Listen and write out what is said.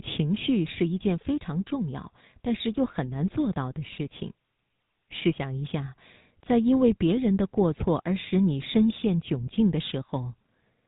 情绪是一件非常重要，但是又很难做到的事情。试想一下，在因为别人的过错而使你身陷窘境的时候，